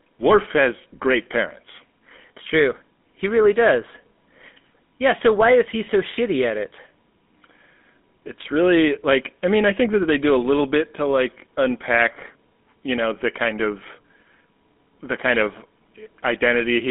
Worf has great parents. It's true. He really does. Yeah, so why is he so shitty at it? It's really like I mean, I think that they do a little bit to like unpack you know the kind of the kind of identity he